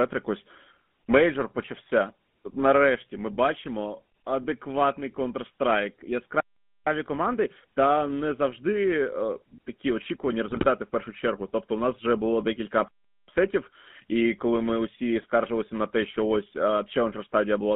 Петрик, ось мейджор почався. Нарешті ми бачимо адекватний Counter-Strike. яскраві команди, та не завжди е, такі очікувані результати в першу чергу. Тобто, у нас вже було декілька апсетів, і коли ми усі скаржилися на те, що ось челенджер стадія була